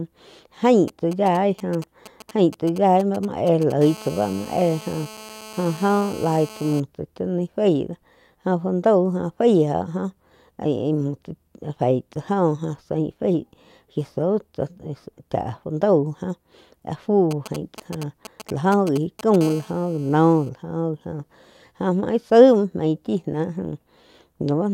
jaín tsá yaí áin tsá yaí bá múo éh loi tsáh bá muo éh góh-goh laíg tsá muh chá cháh naí faí do óh fu daú jo fái óh íh-íh féi tsá joh óh sein faí jesus tsa mu chá fu dau jóh áh fu gain láh joh gi íh caum láoh gi noh la oh gi oh lau íh zaig muo main chí náh laú